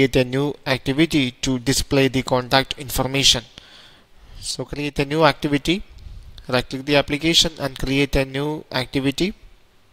a new activity to display the contact information. So create a new activity, right click the application and create a new activity.